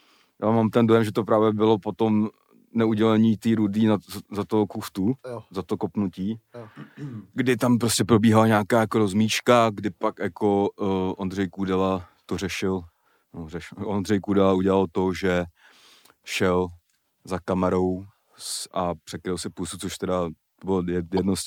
Já mám ten dojem, že to právě bylo potom neudělení té rudy na, za toho kuchtu, jo. za to kopnutí, jo. kdy tam prostě probíhala nějaká jako rozmíčka, kdy pak jako uh, Ondřej Kudela to řešil, no, řešil, Ondřej Kudela udělal to, že šel za kamerou a překryl si pusu, což teda bylo jedno z